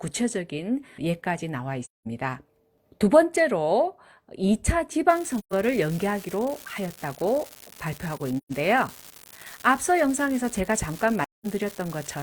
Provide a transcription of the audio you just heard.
구체적인 예까지 나와 있습니다. 두 번째로 2차 지방선거를 연기하기로 하였다고 발표하고 있는데요. 앞서 영상에서 제가 잠깐 말씀드렸던 것처럼